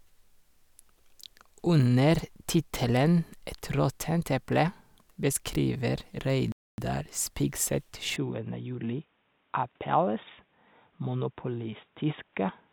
Under tittelen «Et råttent eple» beskriver Reidar Spigseth 7. juli Apples monopolistiske